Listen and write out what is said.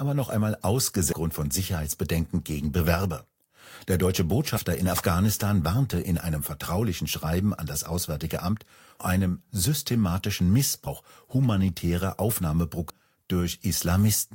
aber noch einmal ausgesetzt aufgrund von Sicherheitsbedenken gegen Bewerber. Der deutsche Botschafter in Afghanistan warnte in einem vertraulichen Schreiben an das Auswärtige Amt einem systematischen Missbrauch humanitärer Aufnahmeprogramme durch Islamisten.